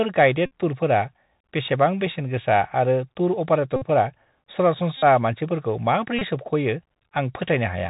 Guided टुरफोरा बेसेबां बेसेन गोसा आरो टूर अपारेटरफोरा सरासनस्रा मानसिफोरखौ माब्रै सोबख'यो आं फोथायनो हाया!